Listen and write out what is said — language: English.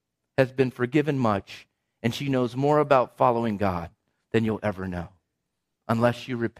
has been forgiven much and she knows more about following God than you'll ever know unless you